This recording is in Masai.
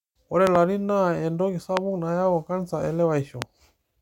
Ore larin naa entoki sapuk nayau kansa elewaisho.